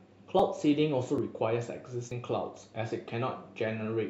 cloud seeding also requires existing clouds as it cannot generate